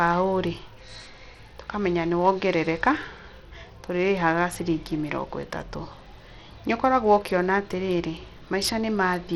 gĩbaũ-rĩ, tũkamenya nĩwongerereka, tũrĩrĩhaga ciringi mĩrongo ĩtatũ. Nĩũkoragwo ũkĩona atĩrĩrĩ, maica nĩmathiĩ